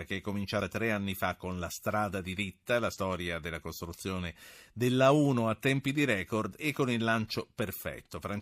che è cominciata tre anni fa con La strada diritta, la storia della costruzione della 1 a tempi di record e con il lancio perfetto.